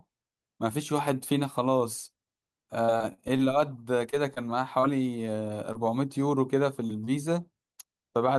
ما فيش واحد فينا خلاص آه، الا واد كده كان معاه حوالي آه، 400 يورو كده في الفيزا فبعد